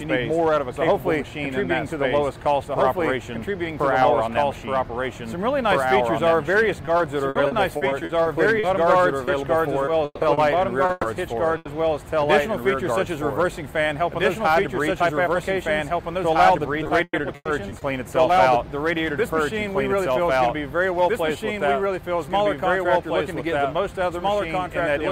you need more out of a capable machine in that space. So hopefully contributing to the lowest cost per operation per hour on that machine. Some really nice features are various guards that are available for it, including bottom guards, hitch guards, as well as tail light and rear guards for it. Additional features such as reversing fan help on those high debris type applications to allow the, the radiator to purge and clean itself out. This machine we really feel is going to be very well placed with that smaller contractor looking to get the most out of their machine in that